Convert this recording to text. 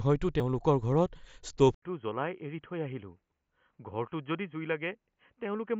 হয়তো তেওঁলোকৰ ঘৰৰ স্ত’ভটো জ্বলাই এৰি থৈ আহিলোঁ। ঘৰটোত যদি জুই লাগে তেওঁলোকে